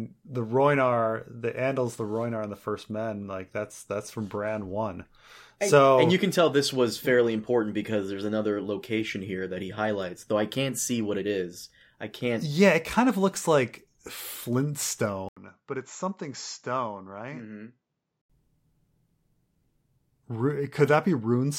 the Rhoynar, the Andals, the Rhoynar, and the First Men, like that's that's from Bran One. And, so and you can tell this was fairly important because there's another location here that he highlights, though I can't see what it is. I can't. Yeah, it kind of looks like Flintstone, but it's something stone, right? Mm-hmm. Ru- could that be runestone?